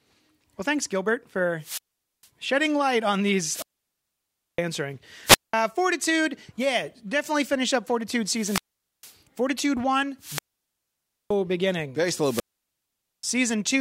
well, thanks, Gilbert, for shedding light on these answering. Uh, Fortitude, yeah, definitely finish up Fortitude Fortitude one, beginning, very slow season two,